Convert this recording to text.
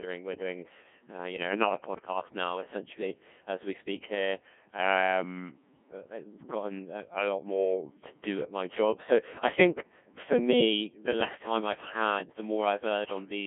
we're doing, uh, you know, another podcast now essentially as we speak here. Um, uh, gotten a, a lot more to do at my job. So I think for me, the less time I've had, the more I've heard on